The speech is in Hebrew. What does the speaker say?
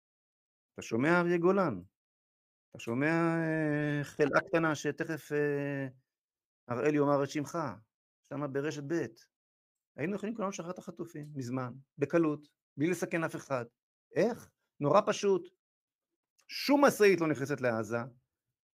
אתה שומע אריה גולן, אתה שומע אה, חלאה קטנה שתכף אראל אה, יאמר את שמך, שם ברשת ב', היינו יכולים כולנו לשחרר את החטופים מזמן, בקלות, בלי לסכן אף אחד. איך? נורא פשוט. שום משאית לא נכנסת לעזה,